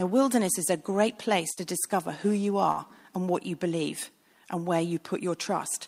The wilderness is a great place to discover who you are and what you believe and where you put your trust